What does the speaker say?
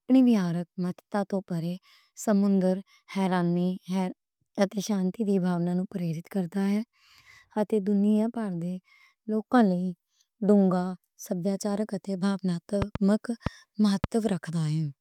اپنی ویبھاک مٹری توں پرے سمندر حیرانی اَتے شانتی دی بھاونا نوں پروِیرت کردا ہے۔ لیکن دھرتی دے